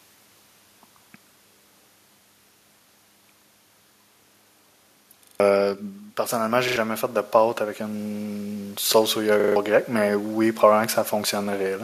Euh, personnellement, j'ai jamais fait de pâte avec une sauce au yogourt grec, mais oui, probablement que ça fonctionnerait, là.